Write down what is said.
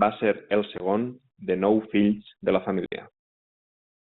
Va ser el segon de nou fills de la família.